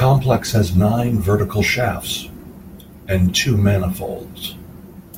complex has nine vertical shafts; and two manifolds.